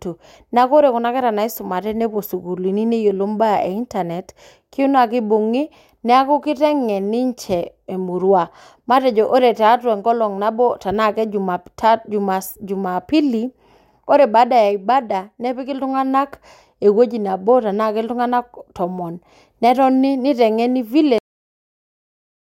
Neaku ore kuna kera naisumate nepuo sukuluni neyiolou mbaa e internet. Keyou nakeibung'i neaku kiteng'en ninche emurua. Matejo ore tiatua enkolong' nabo tenaake jumap tatu, juma jumapili ore baada ya ibada nepiki iltung'anak ewueji nabo tenaake iltung'anak tomon netoni neiteng'en vile